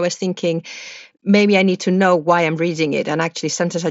was thinking maybe I need to know why I'm reading it. And actually, sometimes I just